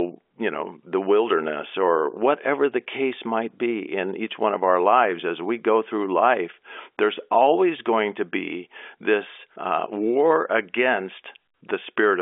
you know the wilderness or whatever the case might be in each one of our lives as we go through life. There's always going to be this uh, war against the Spirit